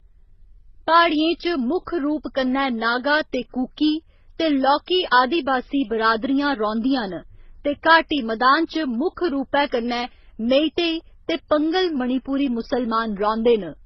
प्हाड़ियें च मुक्ख रूप कन्नै नागा ते कुकी, ते लौह्‌‌‌की आदिबासी बिरादरियां रौंह्‌‌‌दियां न ते घाटी मैदान च मुक्ख रूपै कन्नै मेईतेई ते पंघल मणिपुरी मुसलमान रौंह्‌‌‌दे न।